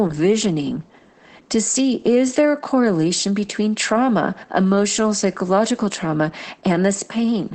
visioning to see is there a correlation between trauma, emotional, psychological trauma, and this pain?